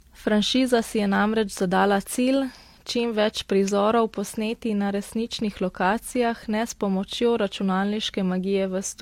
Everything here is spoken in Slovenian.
Franšiza si je namreč zadala cilj, čim več prizorov posneti na resničnih lokacijah, ne s pomočjo računalniške magije v